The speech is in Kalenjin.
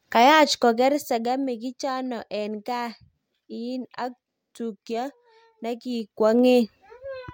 Kayach koker sengemik ichano en gaa iyin ak tukio nekikwangen